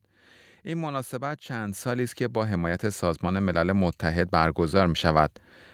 این مناسبت چند سالی است که با حمایت سازمان ملل متحد برگزار می شود.